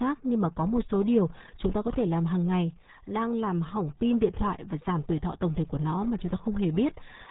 xác nhưng mà có một số điều chúng ta có thể làm hàng ngày đang làm hỏng pin điện thoại và giảm tuổi thọ tổng thể của nó mà chúng ta không hề biết.